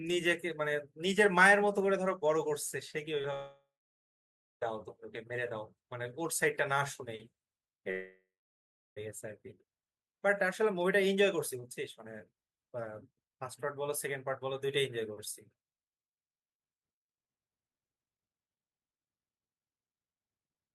নিজেকে মানে নিজের মায়ের মতো করে ধরো বড় করছে সে কি ওইভাবে যাও তোমাকে মেরে দাও মানে ওর সাইডটা না শুনেই এটা গেছে আর কি বাট আসলে মুভিটা এনজয় করছি বুঝছিস মানে ফার্স্ট পার্ট বলো সেকেন্ড পার্ট বলো দুইটাই এনজয় করছি